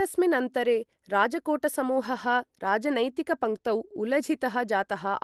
एतस्मिन्नन्तरे राजकोटसमूहः राजनैतिकपङ्क्तौ उलझितः जातः